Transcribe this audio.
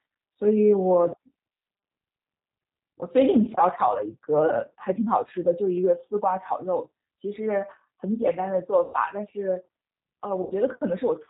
所以我我最近小炒了一个还挺好吃的，就是一个丝瓜炒肉，其实很简单的做法，但是呃，我觉得可能是我厨